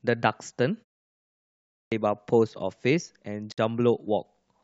The Duxton Lebar Post Office and Jambol Walk